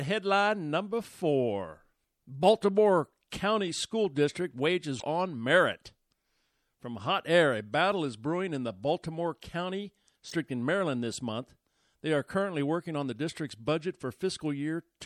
headline number four Baltimore County School District wages on merit. From hot air, a battle is brewing in the Baltimore County District in Maryland this month they are currently working on the district's budget for fiscal year